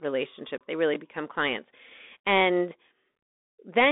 relationship. They really become clients, and then